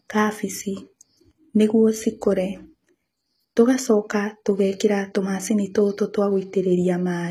kabici nĩguo cikũre. Tũgacoka tũgekĩra tũmacini tũtũ twa gũitĩrĩria maĩ.